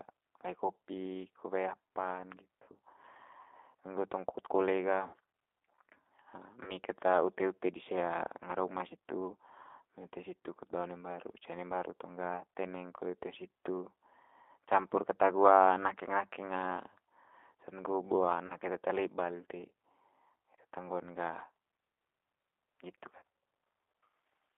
wae kopi ko wae apa nggitu. Nggo tong kut kole ga kat ute ute dise ngara uma situ, emi ute situ kut ba one mbaru. Cai one mbaru tong ga teneng kole ute situ campur ket agu nakeng nakeng sot nggo bo kat eta leba lite. Itu ta nggo'n gah nggitu kat.